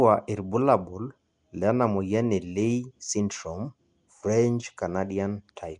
irbulabol lena moyian e Leigh syndrome, French Canadian type?